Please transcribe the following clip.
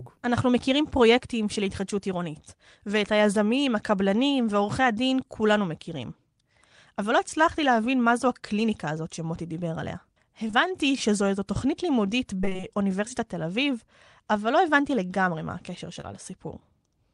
אנחנו מכירים פרויקטים של התחדשות עירונית, ואת היזמים, הקבלנים ועורכי הדין כולנו מכירים. אבל לא הצלחתי להבין מה זו הקליניקה הזאת שמוטי דיבר עליה. הבנתי שזו איזו תוכנית לימודית באוניברסיטת תל אביב, אבל לא הבנתי לגמרי מה הקשר שלה לסיפור.